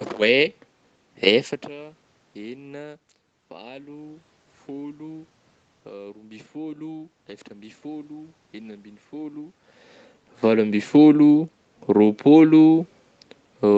roe, efatra, enina, valo, fôlo, roa mby fôlo, efatra amby fôlo, enina ambin'ny fôlo, valo amby fôlo, rôpôlo,